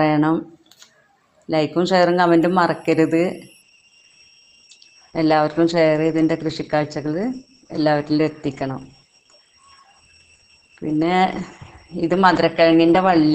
പറയണം ലൈക്കും ഷെയറും കമൻറ്റും മറക്കരുത് എല്ലാവർക്കും ഷെയർ ചെയ്തിൻ്റെ കൃഷിക്കാഴ്ചകൾ എല്ലാവരിലും എത്തിക്കണം പിന്നെ ഇത് മധുരക്കിഴങ്ങിൻ്റെ